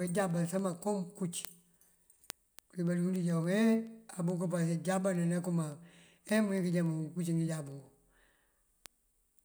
kanjában sëma kom unkuc. Wulwi balund jáwun e abuk pase jában anakëma ee ajá mëwín kënjá ne ngënkuc jáb ngun,